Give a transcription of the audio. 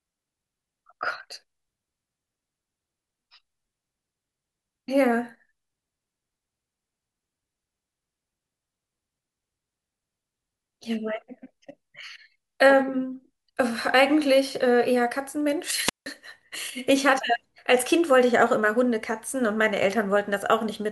Oh Gott. Ja. Ja, Ähm, äh, eigentlich äh, eher Katzenmensch. Ich hatte, als Kind wollte ich auch immer Hunde, Katzen und meine Eltern wollten das auch nicht